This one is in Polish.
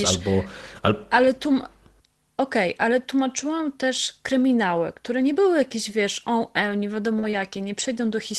albo... Al... Ale tu... Okej, okay, ale tłumaczyłam też kryminały, które nie były jakieś, wiesz, on, e, nie wiadomo jakie, nie przejdą do